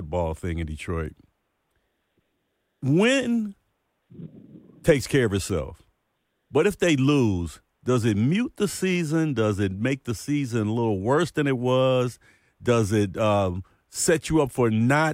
football thing in Detroit, when takes care of itself, but if they lose, does it mute the season? Does it make the season a little worse than it was? Does it um, set you up for not